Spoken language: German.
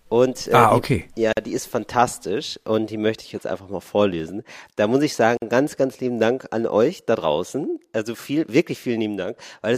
Und äh, ah, okay. Die, ja, die ist fantastisch und die möchte ich jetzt einfach mal vorlesen. Da muss ich sagen, ganz, ganz lieben Dank an euch da draußen. Also viel, wirklich vielen lieben Dank, weil